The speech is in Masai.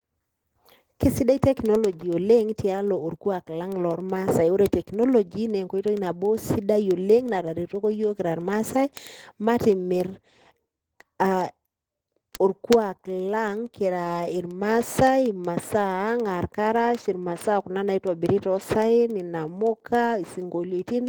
Kisidai technology tialo orkwak lang loormaasae. Ore technology naa enkoitoi nabo sidai oleng nataretoko yiok kira irmaasae, matimir aa orkwak lang kira irmaasae , imasaa ang aa irkarash, imasaa ang kuna naitobiri toosaen , inamuka , isinkoliotin